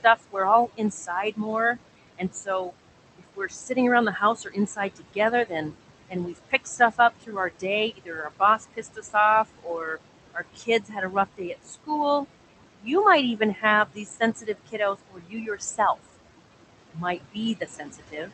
stuff, we're all inside more. And so if we're sitting around the house or inside together then and we've picked stuff up through our day either our boss pissed us off or our kids had a rough day at school you might even have these sensitive kiddos or you yourself might be the sensitive